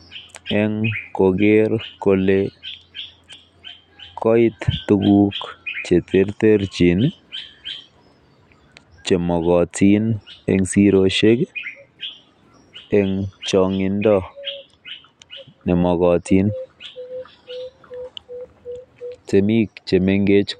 en koker kole koit tuguk che terterchin chemokotin en siroshek en chong'indo nemokotin. Temik che mengech